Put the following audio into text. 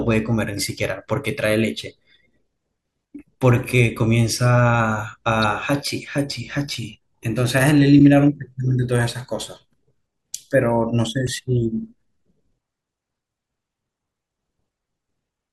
puede comer ni siquiera, porque trae leche. porque comienza a hachi, hachi, hachi. Entonces a él le eliminaron prácticamente todas esas cosas. Pero no sé si...